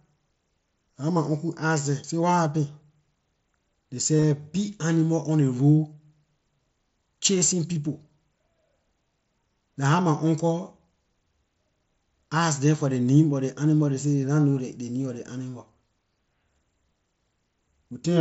dah how my uncle ask them say what happen they said big animal on ley road chasing people dah how my uncle ask them for ley name of ley animal they say they nah know the name of ley animal we turn